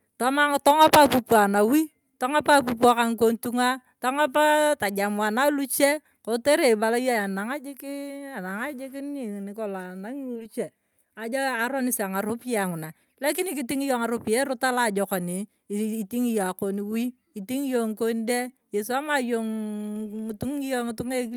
tong'op apupo anawui tong'op aouoo kang'ikon tongia tong'opo tajamana luche kotere ibala yong'o inangjiki. anang'a jikii nikolong'o luche ajo aronisi ang'aropiyae ng'ina. lakini kiting'i yong ng'aropiyae airot alajokonii ikingi yona akon wui. itingii yona ngikon de. esisoma yong'ii itingi yong ny'itong'a ekile